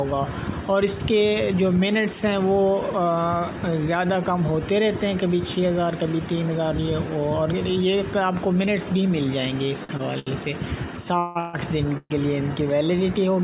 होगा और इसके जो मिनट्स हैं वो ज़्यादा कम होते रहते हैं कभी छः हज़ार कभी तीन हज़ार ये और ये आपको मिनट्स भी मिल जाएंगे इस हवाले से साठ दिन के लिए इनकी वैलिडिटी होगी